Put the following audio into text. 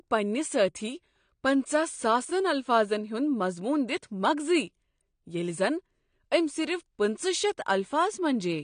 پنٛنہ سٲتھی پانژہ ساسن الفاظن ہنٛد مضمون دتھ مغٕزٕے ییٚلہ زن أمۍ صرف پٕنژہٕ شیتھ الفاظ منجییہِ